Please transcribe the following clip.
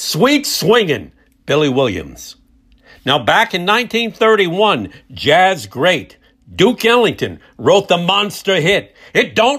sweet swinging Billy Williams. Now, back in 1931, jazz great Duke Ellington wrote the monster hit. It don't